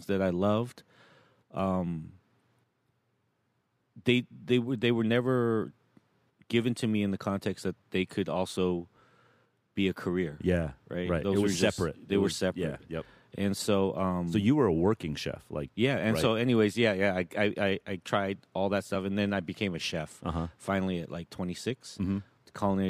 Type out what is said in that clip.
that I loved. Um, they they were they were never given to me in the context that they could also be a career. Yeah. Right. Right. Those it was just, separate. They were, separate. Yeah. Yep. And so, um, so you were a working chef, like yeah. And right? so, anyways, yeah, yeah. I, I, I, tried all that stuff, and then I became a chef. Uh-huh. Finally, at like 26, mm-hmm. culinary